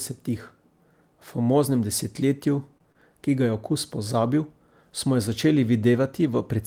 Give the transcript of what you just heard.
famoznem desetletju, ki ga je okus pozabil, smo jo začeli videvati v